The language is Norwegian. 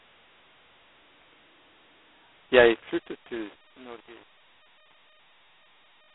Jeg flyttet til Norge i to tusen og seks,